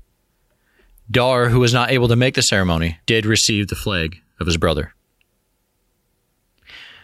Dar, who was not able to make the ceremony, did receive the flag of his brother.